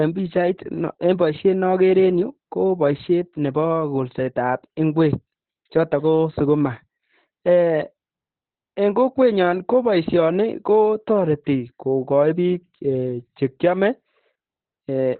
en pichaitni en boisiet neagere ing'yu ko boisiet nebo koolseet ap ngwek, chotok ko sukuma. eng' kokwetnyon ko boisioni ko toreti kogoch biik chekiame,